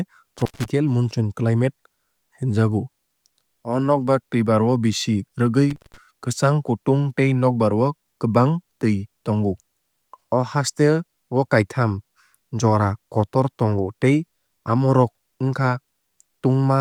tropical monsoon climate hinjago. O nokbar twuibar o bisi rwgwui kwchang kutung tei nokbar o kwbang twui tongo. O haste o kaitham jora kotor tongo tei amorok wngkha tungma